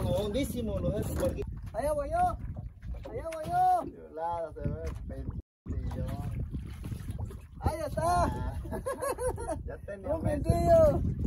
no, hondísimo. Lo ves por aquí. Allá voy yo. Allá voy yo. Violada, se ve pentillón. ¡Ahí está! Ah, ya tenía un meses. Pintillo.